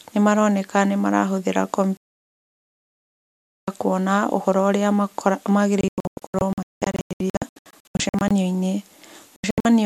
nĩmaroneka nĩmarahũthĩra kompiuta kuona ũhoro ũrĩa magĩrĩirwo gũkorwo makĩarĩrĩria mũcemanio-inĩ. Mũcemanio